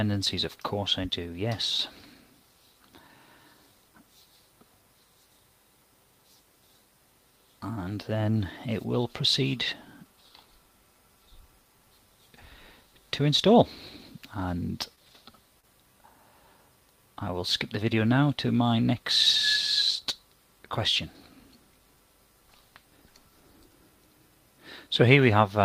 dependencies? Of course I do, yes. and then it will proceed to install and I will skip the video now to my next question. So here we have